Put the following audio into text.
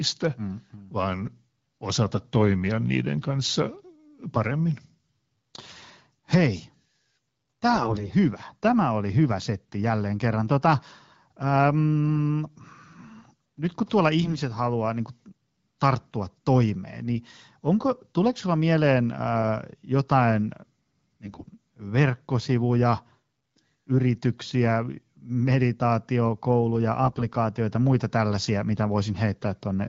niistä, mm-hmm. vaan osata toimia niiden kanssa paremmin. Hei, tämä oli hyvä. Tämä oli hyvä setti jälleen kerran. Tota, äm, nyt kun tuolla ihmiset haluaa niin kuin tarttua toimeen, niin onko, tuleeko sulla mieleen äh, jotain niin kuin verkkosivuja, yrityksiä, meditaatiokouluja, applikaatioita, muita tällaisia, mitä voisin heittää tuonne